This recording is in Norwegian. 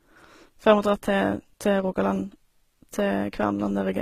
Før vi drar til til Rogaland, til Kvernaland, der jeg er